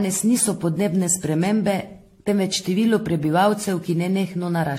danes niso podnebne spremembe, temveč število prebivalcev, ki nenehno